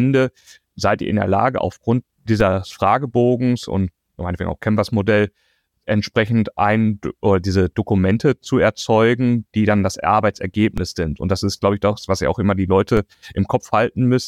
Ende seid ihr in der Lage, aufgrund dieses Fragebogens und meinetwegen auch Canvas-Modell entsprechend ein oder diese Dokumente zu erzeugen, die dann das Arbeitsergebnis sind. Und das ist, glaube ich, das, was ja auch immer die Leute im Kopf halten müssen.